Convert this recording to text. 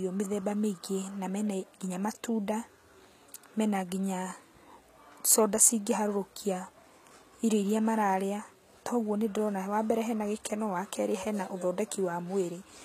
mĩthemba mĩingĩ na mena nginya matunda, mena nginya coda cingĩharũrũkia irio iria mararĩa, toguo nĩndĩrona wambere hena gĩkeno, wakerĩ hena ũthondeki wa mwĩrĩ,